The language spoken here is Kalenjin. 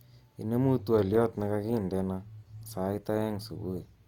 Inemu twoliot nekakindena sait aeng subui